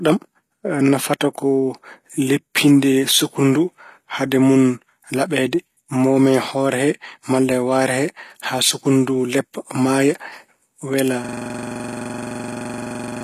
nafata ko leppinde sukkundu hade mun laɓeede, moome e hoore he malla e wahre he haa sukkundu leppa, maaya, wela